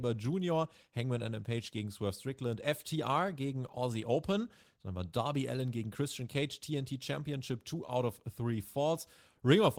Jr., Hangman Adam Page gegen Swerve Strickland, FTR gegen Aussie Open. Dann haben wir Darby Allen gegen Christian Cage, TNT Championship, 2 out of 3 Falls. Ring of